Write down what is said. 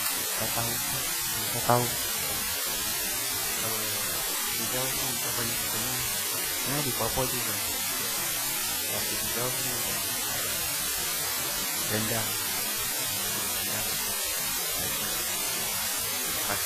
sa tahu tu- yang satu tahu macam kalo di jawa sini yang sa banyak ketemu, sebenarnya di papua juga, tapi di jawa sini macam ada rendang- kulinernya rendang itu dari sapi. Itu khas